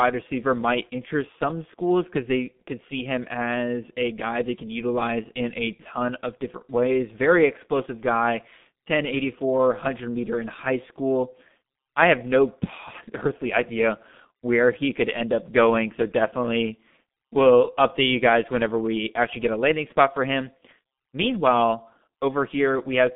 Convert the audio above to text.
wide receiver might interest some schools because they could see him as a guy they can utilize in a ton of different ways. Very explosive guy, 1084, 100 meter in high school. I have no earthly idea where he could end up going. So definitely we'll update you guys whenever we actually get a landing spot for him. Meanwhile, over here we have